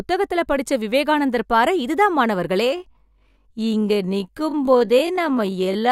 புத்தகத்துல படிச்ச விவேகானந்தர் பாறை இது தான் மாணவர்களே, இங்க நிக்கும் போதே நாம